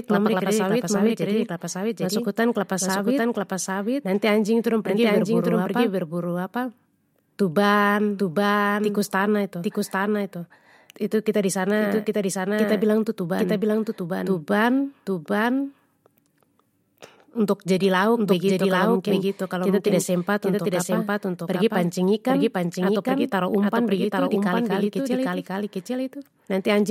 klapa klapa sawit mama de kerja di klapa sawit jadi, masuk hutan kelapa sawit nanti anjing itu dong pergi berburu tuban, tikus tanah tu, itu kita disana kita bilang tu tuban, tuban, untuk jadi lauk begitu kalo mungkin kita tida sempat untuk pergi pancing ikan atau pergi taruh umpan begitu di kali kali kecil itu,